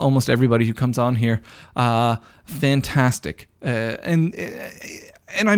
almost everybody who comes on here uh, fantastic. Uh, and uh, and I